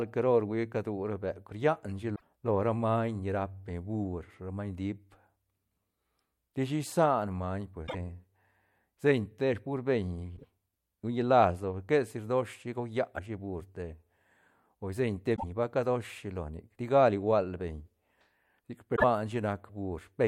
caro rhui cadu ra beuk rian shilo lo ra maiñ ni rap beñ bur maiñ diip tishi isañ maiñ pues señ ste sbur beñ guñ ñilas lo quesi rdosh shi gauya shi bur ste o señ te ba dosh shi lo nic tigal igual beñ sic speshuanshi nac bur speiñ